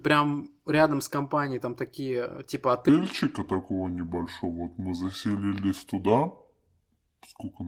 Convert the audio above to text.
прям рядом с компанией там такие, э, типа отельчика такого небольшого. Вот мы заселились туда. Сколько нас?